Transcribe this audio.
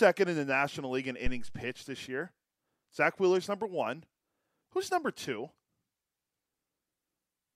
second in the National League in innings pitched this year? Zack Wheeler's number one. Who's number two?